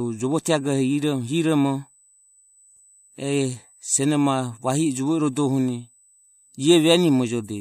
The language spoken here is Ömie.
jovo tiagore hiromo rohu sionoho jovo tiagore venoho huoromo